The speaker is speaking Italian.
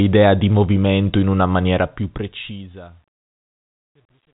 l'idea di movimento in una maniera più precisa. Semplicemente